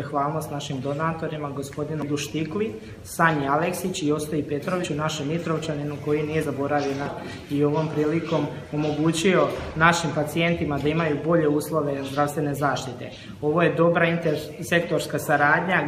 zahvalnost našim donatorima, gospodinu Gvidu Štikli, Sanji Aleksić i Ostoji Petroviću, našem Mitrovčaninu koji nije zaboravio naš i ovom prilikom omogućio našim pacijentima da imaju bolje uslove zdravstvene zaštite. Ovo je dobra intersektorska saradnja